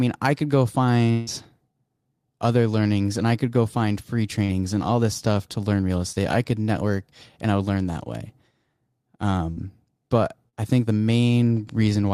mean, I could go find other learnings and I could go find free trainings and all this stuff to learn real estate. I could network and I would learn that way. Um, but I think the main reason